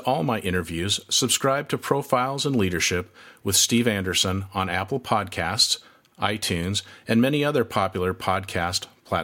all my interviews, subscribe to Profiles in Leadership with Steve Anderson on Apple Podcasts, iTunes, and many other popular podcast